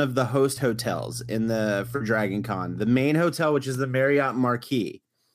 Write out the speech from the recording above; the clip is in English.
of the host hotels in the for Dragon Con, the main hotel, which is the Marriott Marquis.